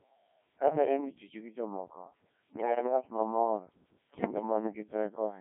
"Kane en e tich gi jomoko, ne en ng'at mamor kendo ma nigi teko